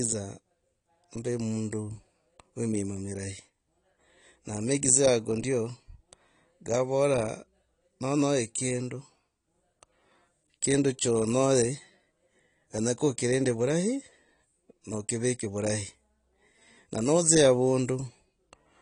mbemundu wa mima mirahi. Na amegidza hako ndyo kavora. Nonyoha kindu. Kindu cha onyoho kenyaka okirinde vurahi no kivike vurahi. Na nodzi avundu